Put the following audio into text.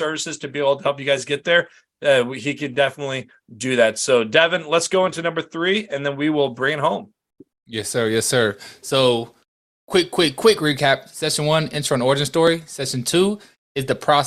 services to be able to help you guys get there, uh, he could definitely do that. So, Devin, let's go into number three and then we will bring it home. Yes, sir. Yes, sir. So, quick, quick, quick recap. Session one, intro and origin story. Session two, is the process.